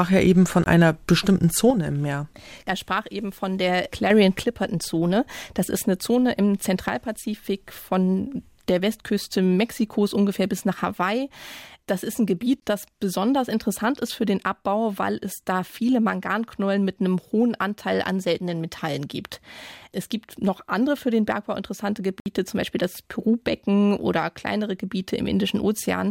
ja eben von einer bestimmten bestimmten Zone im Meer. Er sprach eben von der Clarion-Clipperton-Zone. Das ist eine Zone im Zentralpazifik von der Westküste Mexikos ungefähr bis nach Hawaii. Das ist ein Gebiet, das besonders interessant ist für den Abbau, weil es da viele Manganknollen mit einem hohen Anteil an seltenen Metallen gibt. Es gibt noch andere für den Bergbau interessante Gebiete, zum Beispiel das Peru-Becken oder kleinere Gebiete im Indischen Ozean.